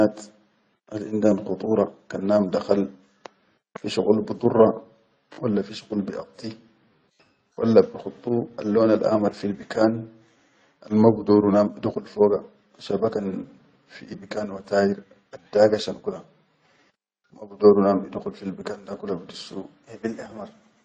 al indan khudura, kan naam dakhal fi shuqul bidurra, walla fi shuqul biʼaddi, walla bikhuddu allon al ahmar fil bikaan al ma budor naam idukhu foga, shaba kan fi bikaan watayir addagashan kula ma bidoru nadum idukhul foga kula bidissu hebil ahmer